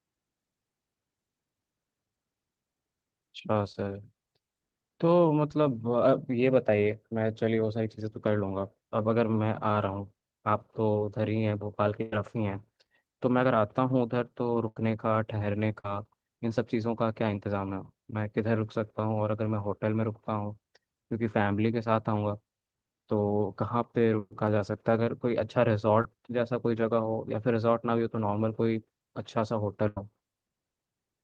अच्छा सर तो मतलब अब ये बताइए मैं चलिए वो सारी चीज़ें तो कर लूँगा अब अगर मैं आ रहा हूँ आप तो उधर ही हैं भोपाल की तरफ ही हैं तो मैं अगर आता हूँ उधर तो रुकने का ठहरने का इन सब चीज़ों का क्या इंतज़ाम है मैं किधर रुक सकता हूँ और अगर मैं होटल में रुकता हूँ क्योंकि फैमिली के साथ आऊँगा तो कहाँ पे रुका जा सकता है अगर कोई अच्छा रिजॉर्ट जैसा कोई जगह हो या फिर रिजॉर्ट ना भी हो तो नॉर्मल कोई अच्छा सा होटल हो